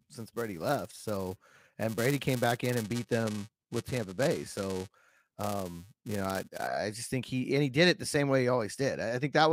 since Brady left. So, and Brady came back in and beat them with Tampa Bay. So, um, you know, I I just think he and he did it the same way he always did. I, I think that